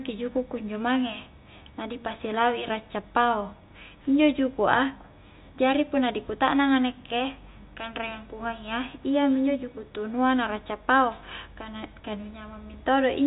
ki juku kunjo mange, na di pasilau i racca pao, injo juku a, jari punna di kutaknang a nakke kanreangang ku ngaia, iyaminjo juku' tunua na racca pao ka na ka nu nyamang mentodo